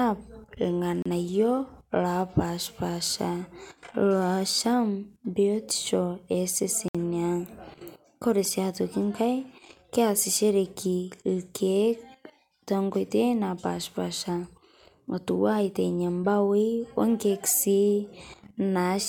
lng'anaiyo lopashpasha loasham biotisho esesen ang'. Kore sii aitokii nkaai keeasishore lkiek to nkotoi naapashpasha atua aitenya lmbaoi o lkiek sii